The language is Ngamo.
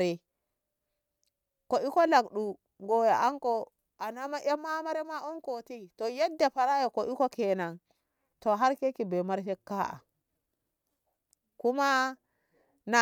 ko iko lakɗu ngoye anko a ya ma e mamare uko ti to yadda fara'e ko iko kenan to har ke ki bar marshe ka'a kuma na